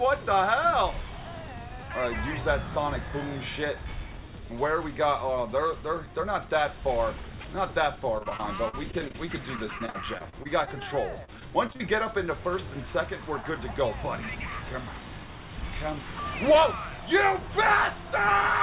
What the hell? All right, use that sonic boom shit. Where we got? Oh, they're they're they're not that far, not that far behind, but we can we can do this now, Jeff. We got control. Once we get up into first and second, we're good to go, buddy. Come on, come. Whoa! You bastard!